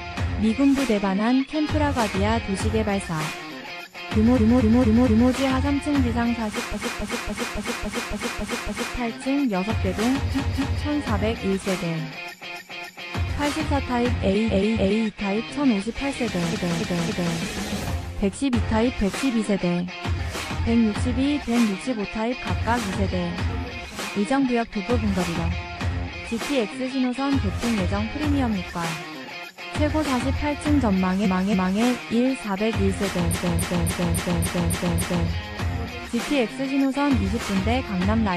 미군부대 반한 캠프라과디아 도시개발사 규모지 하 3층 지상 48층 6개동 1401세대 84타입 A2타입 1058세대 112타입 112세대 162, 165타입 각각 2세대 의정부역 도보 분거이다 GTX 신호선 대통 예정 프리미엄 유과 최고 48층 전망에 1 401세대 GTX 신호선 20분대 강남